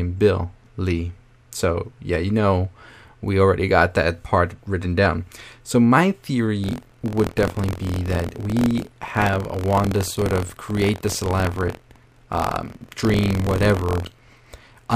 and Bill Lee. So, yeah, you know, we already got that part written down. So, my theory would definitely be that we have a Wanda sort of create this elaborate um, dream, whatever,